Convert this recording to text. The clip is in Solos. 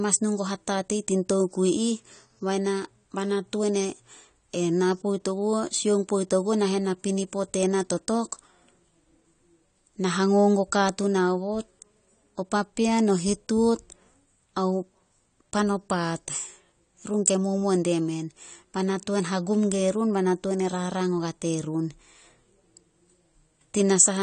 mas nu guo hatatei tin tokui ih. Bai na- ba na tuan e sioung poit oguo nahen tin na pinipo tena totok. Na hango guo katun aobot, o papean, o hituot ao pan o paat, run ke momuo die men. Bai na tuan hagum gue run bai na tuan e rarang ogua terun. Tina saha